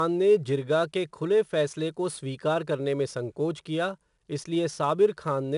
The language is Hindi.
खान ने जिरगा के खुले फैसले को स्वीकार करने में संकोच किया, इसलिए साबिर खान